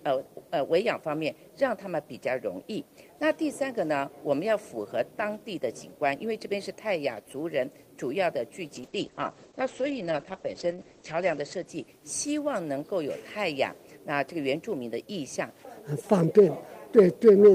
呃呃维养方面让他们比较容易。那第三个呢，我们要符合当地的景观，因为这边是泰雅族人主要的聚集地啊。那所以呢，它本身桥梁的设计希望能够有泰雅那这个原住民的意向。很方便，对对面